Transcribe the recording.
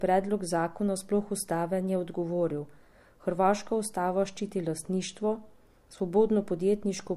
predlog zakona sploh ustaven, je odgovoril: 'Hrvaška ustava ščiti lastništvo, svobodno podjetniško